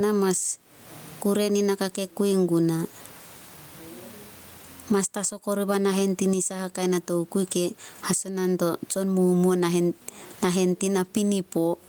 mas kure nin naka ke kui guna. Mas tasok oriba nahen tina saha tokui ke hasona dio tsonmumuo nahen- nahen tina pinipo.